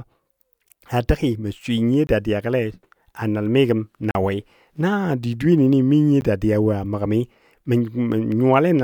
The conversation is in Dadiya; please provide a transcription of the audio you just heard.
a dəgi mə swɨ nyiyo dadiya gə lei a nəl mi gəm na wei. Na di dweyeni mi nyiyo dadiya wo a mə gəmi mə nyʊwa a nəl